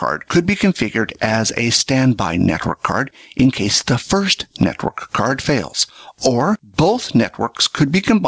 card could be configured as a standby network card in case the first network card fails, or both networks could be